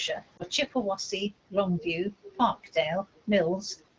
were Chippewassee, Longview, Parkdale, Mills